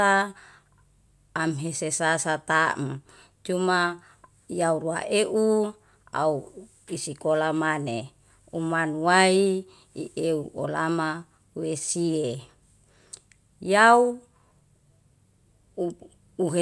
sa amhese sasa taem. Cuma yauwaeu au isikola maneh, umanuwae ieuw olama wesie. Yau